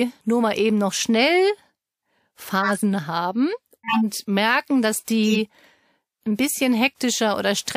nur mal eben noch schnell Phasen haben und merken, dass die ein bisschen hektischer oder